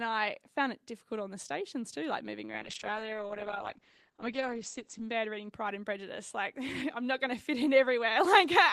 I found it difficult on the stations too, like moving around Australia or whatever. Like I'm a girl who sits in bed reading Pride and Prejudice. Like, I'm not going to fit in everywhere. Like